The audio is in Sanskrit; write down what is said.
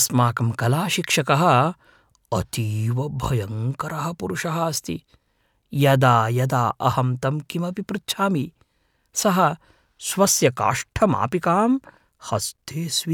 अस्माकं कलाशिक्षकः अतीव भयङ्करः पुरुषः अस्ति। यदा यदा अहं तं किमपि पृच्छामि, सः स्वस्य काष्ठमापिकां हस्ते